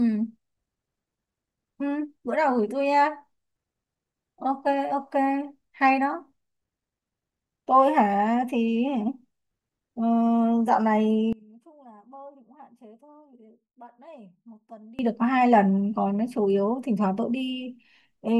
Ừ, ừ, bữa nào gửi tôi nha. Ok, ok, hay đó. Tôi hả thì ờ, dạo này nói chung là bơi thì cũng hạn chế thôi bận đấy một tuần đi được có hai lần còn nó chủ yếu thỉnh thoảng tôi đi ê,